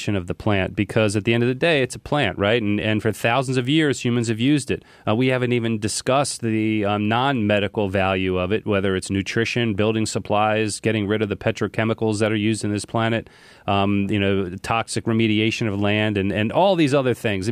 of the plant because at the end of the day it's a plant right and and for thousands of years humans have used it uh, we haven't even discussed the um, non-medical value of it whether it's nutrition building supplies getting rid of the petrochemicals that are used in this planet um, you know toxic remediation of land and and all these other things i